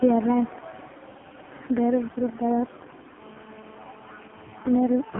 yalan beral quraxbadhan, meel